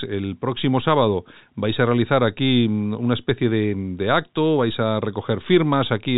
el próximo sábado, vais a realizar aquí mm, una especie de, acto, vais a recoger firmas aquí